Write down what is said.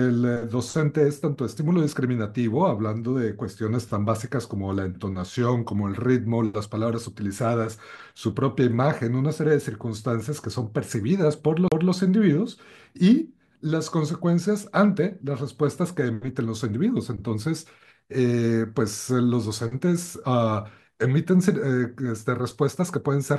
el eh, docente es tanto estímulo discriminativo, hablando de cuestiones tan básicas como la entonación, como el ritmo, las palabras utilizadas, su propia imagen, una serie de circunstancias que son percibidas por los individuos y las consecuencias ante las respuestas que emiten los individuos. Entonces, eh, pues los docentes uh, Emiten eh, este, respuestas que pueden ser